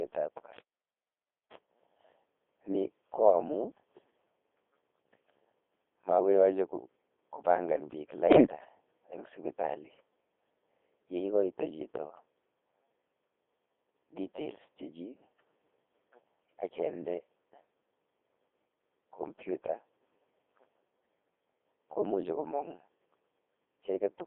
kasari. Ni ko amu makoyoche kopangan biik lainda eng sipitali. Yeikoito chito details chechi akende computer komuchi komong kiy aketugul